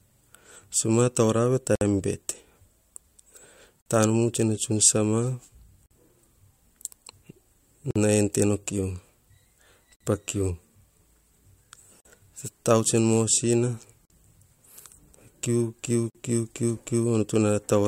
vots ma tam bete. Tanunun tsene tsun sasama, nai ene tenekiu pa kiu. Tavuts en mosina, kukiu kukiu kiukiu onotana